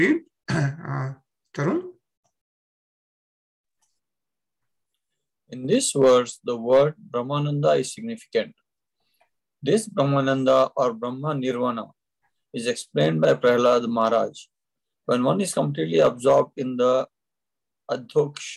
read uh, tarun In this verse, the word Brahmananda is significant. This Brahmananda or Brahma Nirvana is explained by Prahlad Maharaj. When one is completely absorbed in the Adhoksha,